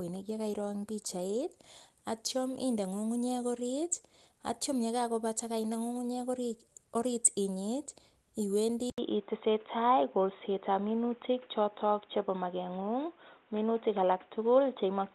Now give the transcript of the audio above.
mbaoinik ye kairo eng pichait, atyam inde ngungunyek orit, atyam ye kakobata kainde ngungunyek orit inyit, iwendi itesetai kolsetab minutik chotok chebo makengung, minutik alak tugul che imokchinikei